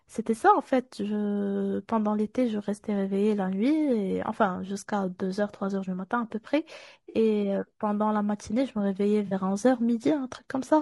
c'était ça en fait. Je, pendant l'été, je restais réveillée la nuit, et, enfin jusqu'à deux heures, trois heures du matin à peu près. Et euh, pendant la matinée, je me réveillais vers onze heures midi, un truc comme ça.